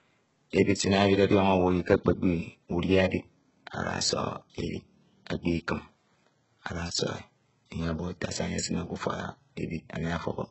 Ebid s’inam ebid ọdiọñọ owu edike ekpepkpi udia ebid ọsọk e, ekpi ikun ọsọk e siak enye esiñe k’ufọk ebid emi afo abupde.